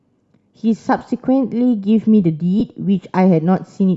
he subsequently gave me the deed which I had not seen it